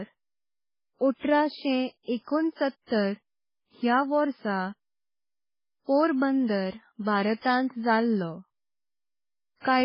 उन्नीसशे एकोणसत्तर ह्या वर्सा। पोरबंदर भारतांद चालो